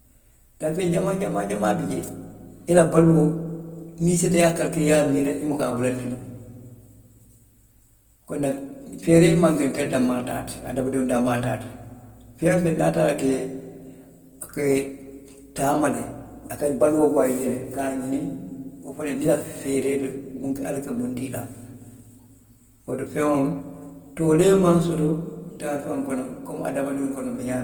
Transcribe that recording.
Daafeŋ jamaa jamaa bi je. i la baluo. niŋ i siita, i ye a kalikilee. a ye a miira, i bu ka a bulandinoo. koŋ naki feeree maŋ ke ntelu danmaa taa ti, hadamadiŋo danmaa taa nteŋ. Feeree ti jee niŋ a taata ke, ke a ka baluo bayindi le, ka a ňiniŋ. wo fanaŋ i niŋ i la feeree loŋ ala ka muŋ dii i la. Woto feŋo. toolee maŋ sot daafeŋolu kono komiadamadiwolu kono miŋ ye a